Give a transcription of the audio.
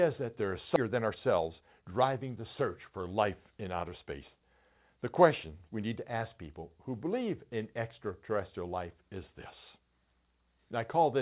is that there is something bigger than ourselves driving the search for life in outer space. The question we need to ask people who believe in extraterrestrial life is this. And I call